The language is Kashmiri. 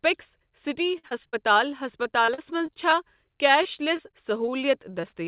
اپٚیَکس سِٹی ہسپتال ہسپتالَس منٛز چھےٚ کیش لیس صحولیت دٔستیاب؟